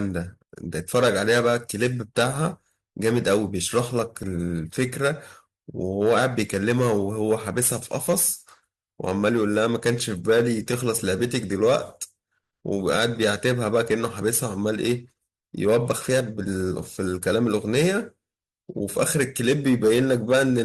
جامده انت اتفرج عليها بقى الكليب بتاعها جامد قوي بيشرح لك الفكره وهو قاعد بيكلمها وهو حابسها في قفص وعمال يقول لها ما كانش في بالي تخلص لعبتك دلوقت وقاعد بيعاتبها بقى كأنه حابسها وعمال ايه يوبخ فيها بال... في الكلام الأغنية وفي اخر الكليب بيبين لك بقى ان